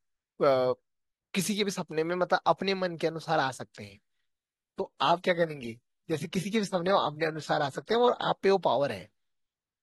अ, किसी के भी सपने में मतलब अपने मन के अनुसार आ सकते हैं तो आप क्या करेंगे जैसे किसी के भी सपने में अपने अनुसार आ सकते हैं और आप पे वो पावर है